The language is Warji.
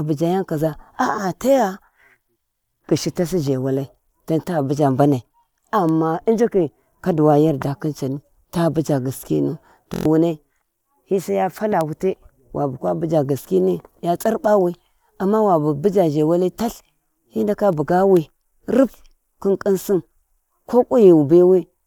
bujaya kaʒa aa tegha, gyishi tasi zhewalai ta buya mbanai amma injikhi kada wa yanda khin cani ta buja gaskinu to wunai, di sai ya faluwute wa bukwa buja gaskini ya tsarbawa amma wa bu buja gaskini talth, ya bugawi rip khin khinsi koƙi ghiwu biwi